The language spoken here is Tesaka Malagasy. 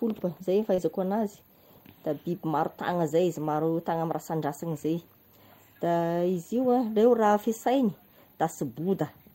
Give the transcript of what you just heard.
polpa zay ny fahaizako anazy, da biby maro tagna zey izy maro tagna mirasandrasana zey, da izy io oe raha fesainy da sy boda